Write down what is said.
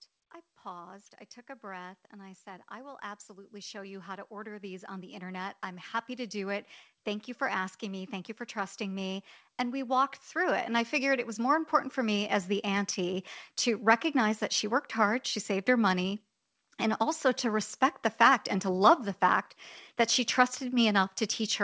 I paused, I took a breath, and I said, I will absolutely show you how to order these on the internet. I'm happy to do it. Thank you for asking me. Thank you for trusting me. And we walked through it. And I figured it was more important for me as the auntie to recognize that she worked hard, she saved her money, and also to respect the fact and to love the fact that she trusted me enough to teach